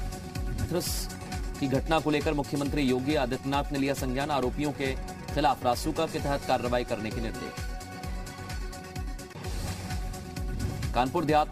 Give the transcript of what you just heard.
की घटना को लेकर मुख्यमंत्री योगी आदित्यनाथ ने लिया संज्ञान आरोपियों के खिलाफ रासुका के तहत कार्रवाई करने के निर्देश कानपुर देहात